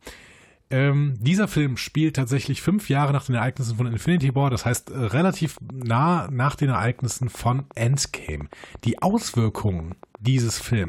Ähm, dieser Film spielt tatsächlich fünf Jahre nach den Ereignissen von Infinity War, das heißt äh, relativ nah nach den Ereignissen von Endgame. Die Auswirkungen dieses Films